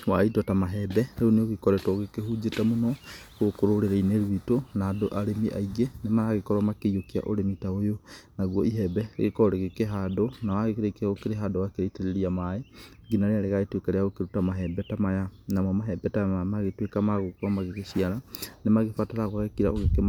wa indo ta maembe rĩu nĩ ũgĩkoretwo ũkĩhũnjĩtie mũno hũkũ rũrĩrĩ-inĩ rũitũ na arĩmi aingĩ nĩ marakorwo makĩiyukia ũrĩmi ta ũyũ ,nagũo iyembe rĩkoragwo rĩkĩhandwo na wakĩrĩkia kũrĩhanda ũgakĩrĩitĩrĩria maĩ nginya rĩrĩa rĩgakinya rĩa kũrũta maembe ta maya ,namo maembe ta maya matuĩka magũkorwo magĩgĩciara nĩ magĩbataraga ũgatinda